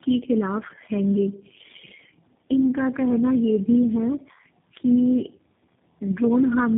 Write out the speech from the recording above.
की खिलाफ हेन्गे। एंका कहना ये भी है की ड्रोन हमला